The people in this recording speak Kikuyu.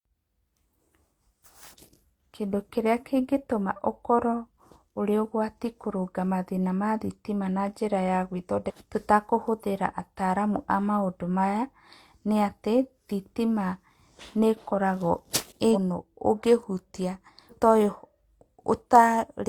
Kĩndũ kĩrĩa kĩngĩtũma ũkorwo ũrĩ ũgwati kũrũnga mathĩna ma thitima na njĩra ya gwĩthondekera tũtekũhũthĩra ataramu a maũndũ maya, nĩ atĩ, thitima nĩkoragwo ĩ mũno, ũngĩhutia ũtoĩ ũtarĩ